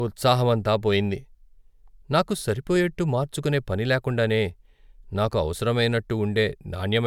ఉత్సాహమంతా పోయింది, నాకు సరిపోయేట్టు మార్చుకునే పని లేకుండానే, నాకు అవసరమైనట్టు ఉండే నాణ్యమైన